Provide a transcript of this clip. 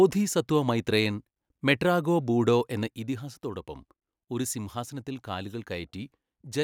ബോധിസത്വ മൈത്രേയൻ, മെട്രാഗോ ബൂഡോ എന്ന ഇതിഹാസത്തോടൊപ്പം, ഒരു സിംഹാസനത്തിൽ കാലുകൾ കയറ്റി,